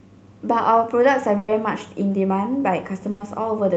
but our products are very much in demand by customers all over the